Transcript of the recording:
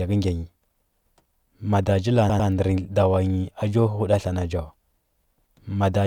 gyakəgya nyi mada cha la. a ndər dauva nyi chho hə hudatla na cha wa mada